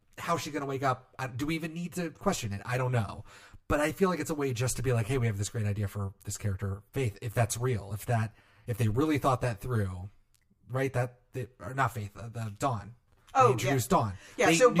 How's she going to wake up? I, do we even need to question it? I don't know. But I feel like it's a way just to be like, hey, we have this great idea for this character, Faith, if that's real, if that if they really thought that through, right? That or not Faith, uh, the Dawn. They oh, introduced yeah. Dawn. Yeah, they so